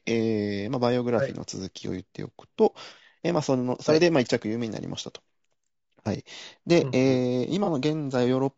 えーまあ、バイオグラフィーの続きを言っておくと、えーまあ、そのそれで、まあ、一着有名になりましたと。はい。で、うんえー今の現在、ヨーロッ